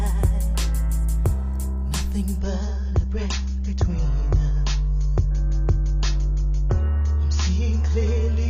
eyes Nothing but a breath between us I'm seeing clearly